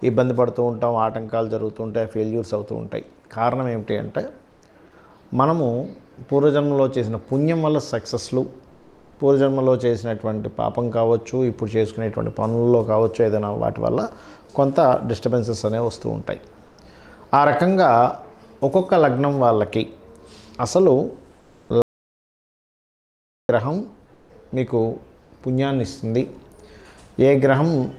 ఇబ్బంది పడుతూ ఉంటాం ఆటంకాలు జరుగుతుంటాయి ఫెయిల్యూర్స్ అవుతూ ఉంటాయి కారణం ఏమిటి అంటే మనము పూర్వజన్మలో చేసిన పుణ్యం వల్ల సక్సెస్లు పూర్వజన్మలో చేసినటువంటి పాపం కావచ్చు ఇప్పుడు చేసుకునేటువంటి పనుల్లో కావచ్చు ఏదైనా వాటి వల్ల కొంత డిస్టర్బెన్సెస్ అనేవి వస్తూ ఉంటాయి ఆ రకంగా ఒక్కొక్క లగ్నం వాళ్ళకి అసలు గ్రహం మీకు పుణ్యాన్ని ఇస్తుంది ఏ గ్రహం